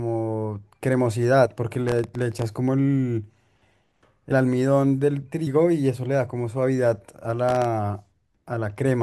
como cremosidad, porque le, le echas como el, el almidón del trigo y eso le da como suavidad a la, a la crema,